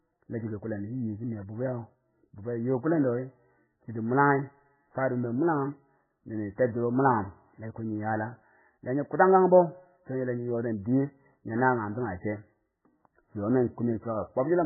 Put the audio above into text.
la chiki kwilendo chi ye chi ne bubiyawo, bubiyawo yo kwilendo wi, chiti mulanghi, farub mibbo mulanghum nini teb chebbo mulanghum la nyi nkwen nyi yala. la nyi kwitangkanbo chola nyio yoten diye, nyi nakanghum ti kanghe che. chii yomen kume chwiyakeu kwob